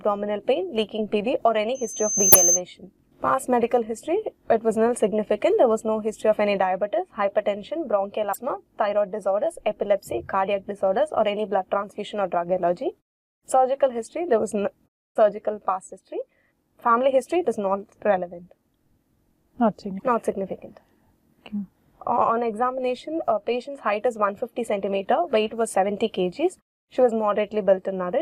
abdominal pain, leaking PV or any history of BP elevation. Past medical history, it was nil significant. There was no history of any diabetes, hypertension, bronchial asthma, thyroid disorders, epilepsy, cardiac disorders or any blood transfusion or drug allergy. Surgical history, there was no surgical past history family history, it is not relevant. Not significant. Not significant. Okay. On examination, a patient's height is 150 centimeter, weight was 70 kgs. She was moderately built and nourished.